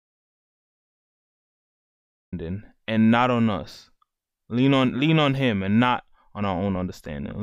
understanding and not on us. Lean on lean on him and not on our own understanding.